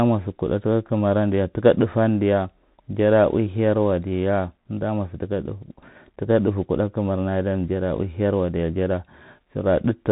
mwa sa kuɗa taka kamari, taka dafan diya jada ui harwa diya. amda mwa sa taka dafa daka dafa kuɗa kamarni adan jada ui harwa diya. Jadara ɗad ta